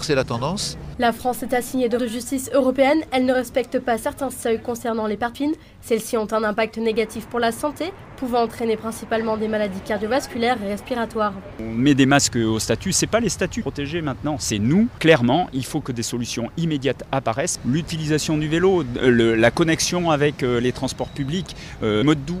la tendance. La France est assignée devant de justice européenne. Elle ne respecte pas certains seuils concernant les particules fines. Celles-ci ont un impact négatif pour la santé, pouvant entraîner principalement des maladies cardiovasculaires et respiratoires. On met des masques au statut, ce n'est pas les statuts protéger maintenant, c'est nous. Clairement, il faut que des solutions immédiates apparaissent. L'utilisation du vélo, euh, la connexion avec euh, les transports publics, euh, modes doux.